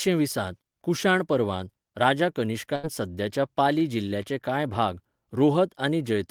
वीसांत, कुशाण पर्वांत, राजा कनिष्कान सद्याच्या पाली जिल्ल्याचे कांय भाग, रोहत आनी जैतरण